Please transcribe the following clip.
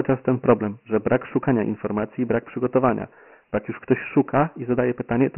czas ten problem, że brak szukania informacji i brak przygotowania. Bo jak już ktoś szuka i zadaje pytanie, to